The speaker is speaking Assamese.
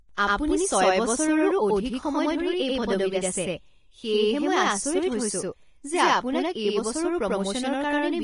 আপুনি ছয় বছৰৰো অধিক সময় ধৰি এই পদবীত আছে সেয়েহে মই আচৰিত হৈছোঁ যে আপোনাক এই বছৰো প্ৰমোশ্যনৰ কাৰণে